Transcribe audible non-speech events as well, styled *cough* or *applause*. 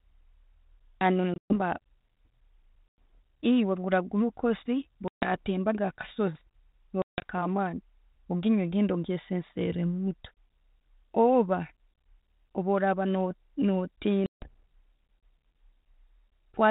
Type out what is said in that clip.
*hesitation* nengamba ewe gura glucose, bworatembaga akasozi norora kamani, oginywe, genda ogyesensere omumutwe orba bworaba notina.